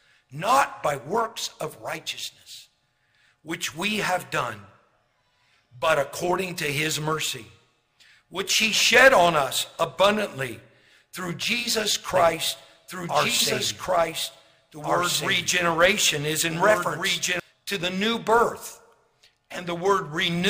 Not by works of righteousness, which we have done, but according to his mercy which he shed on us abundantly through Jesus Christ our Savior. The word regeneration is in reference to the new birth, and the word renewing